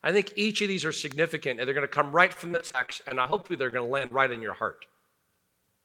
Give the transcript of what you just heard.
I think each of these are significant, and they're going to come right from the text, and hopefully they're going to land right in your heart.